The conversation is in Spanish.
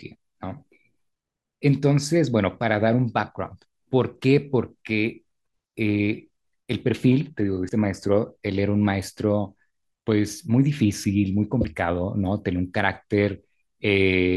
¿no? Entonces, bueno, para dar un background, ¿por qué? Porque eh, el perfil, te digo, de este maestro, él era un maestro pues muy difícil, muy complicado, ¿no? Tenía un carácter... eh,